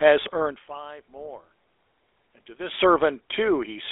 has earned five more. And to this servant, too, he said,